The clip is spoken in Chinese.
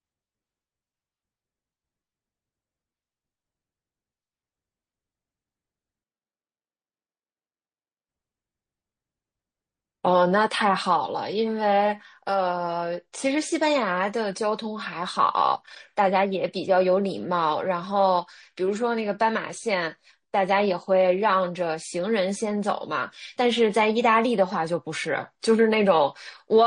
哦，那太好了，因为呃，其实西班牙的交通还好，大家也比较有礼貌。然后，比如说那个斑马线，大家也会让着行人先走嘛。但是在意大利的话就不是，就是那种我